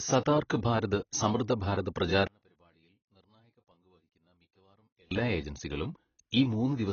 സതാർക്ക് ഭാരത്, സമൃദ്ധ ഭാരത് പ്രചാരണ പരിപാടിയിൽ നിർണ്ണായക പങ്ക് വഹിക്കുന്ന മിക്കവാറും എല്ലാ ഏജൻസികളും ഈ മൂന്നു